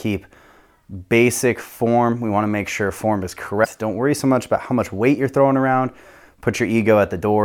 keep basic form. We wanna make sure form is correct. Don't worry so much about how much weight you're throwing around. Put your ego at the door,